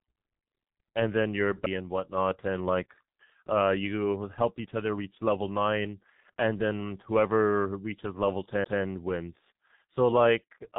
and then you're and whatnot, and like uh, you help each other reach level nine, and then whoever reaches level ten wins. So like